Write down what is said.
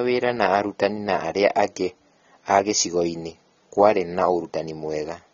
wĩra na arutani na arĩa angĩ a gĩcigo-inĩ kwarĩ na ũrutani mwega